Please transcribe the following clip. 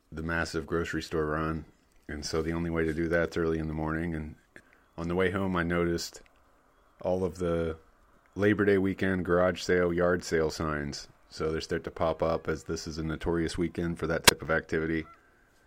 the massive grocery store run. And so the only way to do that's early in the morning. And on the way home, I noticed all of the Labor Day weekend garage sale, yard sale signs. So they start to pop up as this is a notorious weekend for that type of activity